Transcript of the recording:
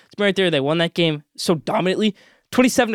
right there. They won that game so dominantly. 27